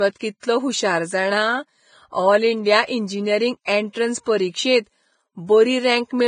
कितलो हुशार जाणा! ऑल इंडिया इंजिनीयरिंग एंट्रॅन्स परिक्षेंत बरी रँक